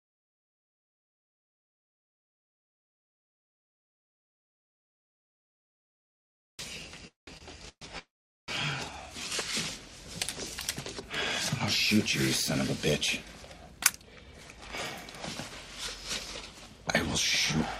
I'll shoot you, you son of a bitch. I will shoot